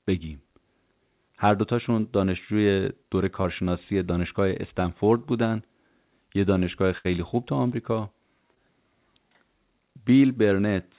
بگیم هر دوتاشون دانشجوی دوره کارشناسی دانشگاه استنفورد بودن یه دانشگاه خیلی خوب تو آمریکا بیل برنت